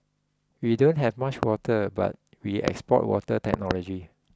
we don't have much water but we export water technology